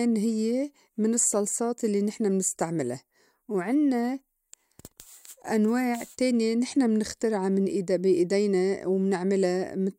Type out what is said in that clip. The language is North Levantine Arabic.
هيّ من الصّلصات الّي نحن منستعملا وعنّا أنواع تانية نحن منخترعا من بي إيدينا ومنعملا متل